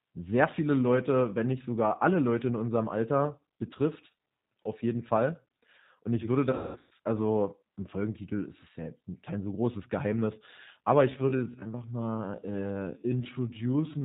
sehr viele Leute, wenn nicht sogar alle Leute in unserem Alter betrifft. Auf jeden Fall. Und ich würde das jetzt, also im Folgentitel ist es ja jetzt kein so großes Geheimnis, aber ich würde jetzt einfach mal äh, introducen